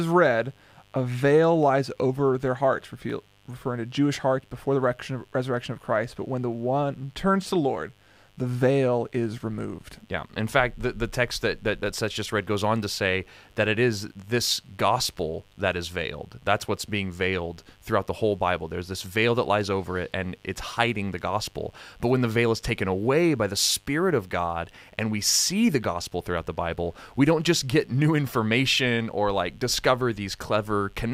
is read, a veil lies over their hearts, referring to Jewish hearts before the resurrection of Christ. But when the one turns to the Lord, the veil is removed. Yeah. In fact, the, the text that, that, that Seth just read goes on to say that it is this gospel that is veiled. That's what's being veiled throughout the whole Bible. There's this veil that lies over it and it's hiding the gospel. But when the veil is taken away by the Spirit of God and we see the gospel throughout the Bible, we don't just get new information or like discover these clever